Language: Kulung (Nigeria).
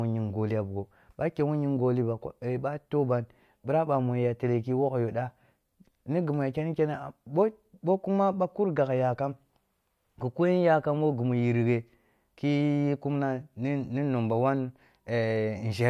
ying gol a bugho, ba a kyol wo ying gol ri ba, ɓo a toh ban, bira ɓamu ya tele ki wogh yo da, ni ghi mu ya keni kene bo- bo kuma ba kur gagh ya kam, toh ka yon ya kam wo ghi mu yere ye ki kumna ni ni nomba one nȝhere